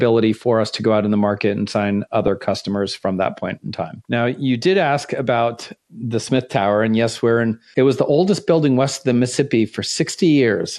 credibility for us to go out in the market and sign other customers from that point in time. Now, you did ask about the Smith Tower, and yes, we're in. It was the oldest building west of the Mississippi for 60 years